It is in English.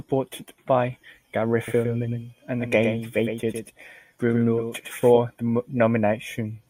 supported by Gary Filmon, and again defeated Bruinooge for the nomination.